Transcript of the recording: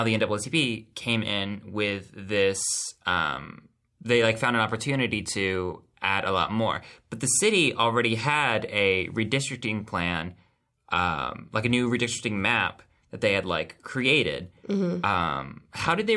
the NAACP came in with this. Um, they like found an opportunity to add a lot more, but the city already had a redistricting plan, um, like a new redistricting map that they had like created. Mm-hmm. Um, how did they